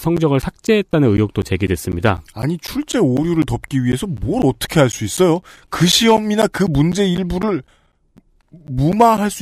성적을 삭제했다는 의혹도 제기됐습니다. 아니 출제 오류를 덮기 위해서 뭘 어떻게 할 수 있어요? 그 시험이나 그 문제 일부를 무마할 수